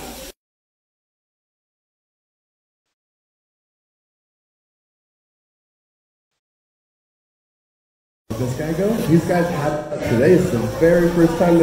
This guy go? These guys hatched today. It's the very first time